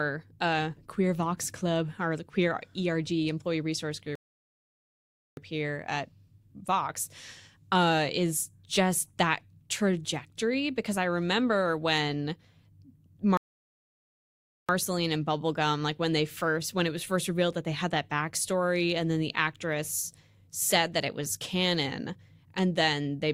our uh, queer vox club our the queer erg employee resource group here at vox uh, is just that trajectory because i remember when Marceline and Bubblegum, like when they first when it was first revealed that they had that backstory and then the actress said that it was canon and then they